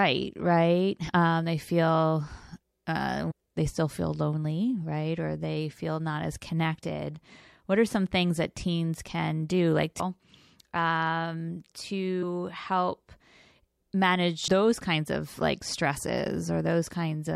right, right? Um, they feel, uh, they still feel lonely, right, or they feel not as connected. What are some things that teens can do, like example? um, to help manage those kinds of like stresses or those kinds